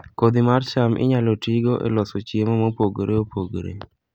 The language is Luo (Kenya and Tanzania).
Kodhi mar cham inyalo tigo e loso chiemo mopogore opogore